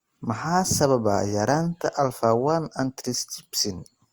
Maxaa sababa yaraanta alfa 1 antitrypsin?